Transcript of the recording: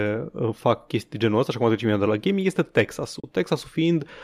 uh, fac chestii genul ăsta, așa cum mine de la gaming, este Texasul. Texasul fiind